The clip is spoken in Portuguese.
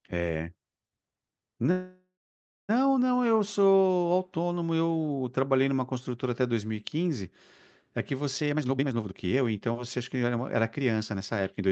é. Não, não, eu sou autônomo, eu trabalhei numa construtora até 2015. É que você é mais novo, bem mais novo do que eu, então você acho que era, uma- era criança nessa época, em